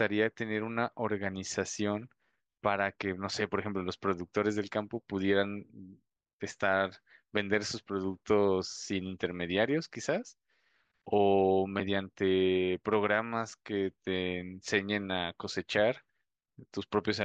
gustaría tener una organización para que, no sé, por ejemplo, los productores del campo pudieran estar, vender sus productos sin intermediarios, quizás. o mediante programas que te enseñen a cosechar tus propios